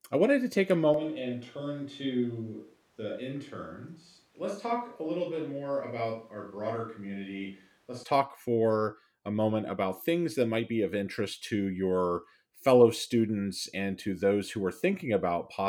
I wanted to take a moment and turn to the interns. Let's talk a little bit more about our broader community. Let's talk for a moment about things that might be of interest to your fellow students and to those who are thinking about